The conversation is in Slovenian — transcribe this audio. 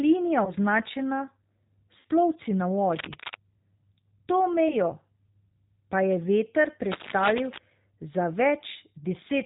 linija označena plovci na vodi, to mejo pa je veter prestavil za več deset